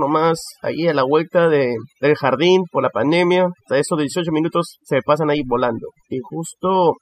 nomás ahí a la vuelta de, del jardín por la pandemia. O sea, esos 18 minutos se pasan ahí volando. Y justo